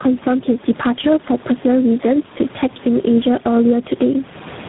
confirmed his departure for personal reasons to tech in Asia earlier today